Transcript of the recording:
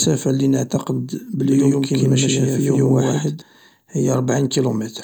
اللي نعتقد بلي يمكن مشيها في يوم واحد هي ربعين كيلومتر.